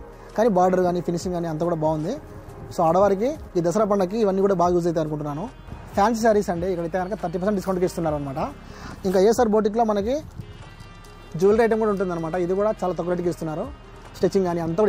కానీ బార్డర్ కానీ ఫినిషింగ్ కానీ అంతా కూడా బాగుంది సో ఆడవారికి ఈ దసరా పండుగకి ఇవన్నీ కూడా బాగా యూజ్ అవుతాయి అనుకుంటున్నాను ఫ్యాన్సీ శారీస్ అండి ఇక్కడైతే కనుక థర్టీ పర్సెంట్ డిస్కౌంట్కి ఇస్తున్నారు అనమాట ఇంకా ఏఎస్ఆర్ బోటిక్లో మనకి జ్యువెలరీ ఐటమ్ కూడా ఉంటుందన్నమాట ఇది కూడా చాలా తక్కువ రేట్కి ఇస్తున్నారు స్టిచ్చింగ్ కానీ అంతా కూడా